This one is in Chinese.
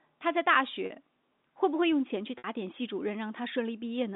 他在大学会不会用钱去打点系主任，让他顺利毕业